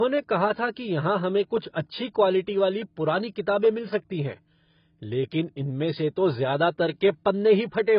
कहा था कि यहां हमें कुछ अच्छी क्वालिटी वाली पुरानी किताबें मिल सकती हैं, लेकिन इनमें से तो ज़्यादातर के पन्ने ही फटे